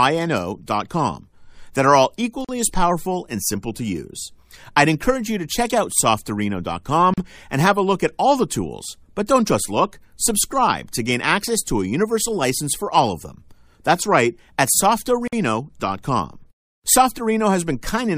dot com that are all equally as powerful and simple to use. I'd encourage you to check out com and have a look at all the tools, but don't just look, subscribe to gain access to a universal license for all of them. That's right, at com. Softorino has been kind